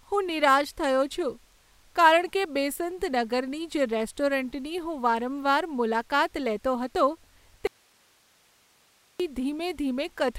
હું નિરાશ થયો છું, કારણ કે બેસંત નગરની જે રેસ્ટોરન્ટની હું વારંવાર મુલાકાત લેતો હતો, ધીમે ધીમે